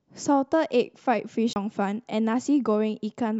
Salted Egg fried fish Cheong Fun and Nasi Goreng Ikan